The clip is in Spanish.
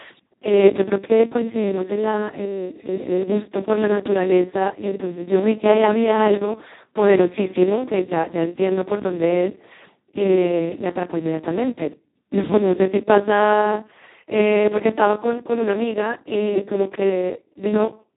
Eh, yo creo que coincidimos en la, en, en- en el gusto por la naturaleza y entonces yo vi que ahí había algo poderosísimo, que ya, ya entiendo por dónde es, eh, me atrapó inmediatamente. No, no sé si pasa, eh, porque estaba con, con una amiga y como que dijo,